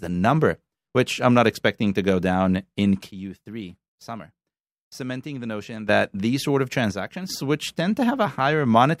the number, which I'm not expecting to go down in Q3 summer, cementing the notion that these sort of transactions, which tend to have a higher monetary